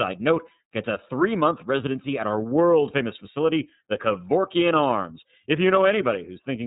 note gets a three month residency at our world famous facility, the Kevorkian Arms. If you know anybody who's thinking